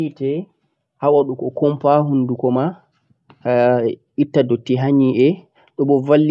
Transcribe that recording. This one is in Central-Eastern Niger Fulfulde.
vallite ha wadugo komba ha hunduko ma itta dutti ha nyi'e do boh valleta